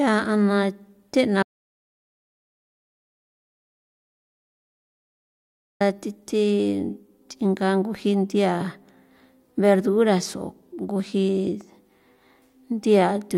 a na the'na bara thi thi thinga nguji nthia verduras so nguji nthia,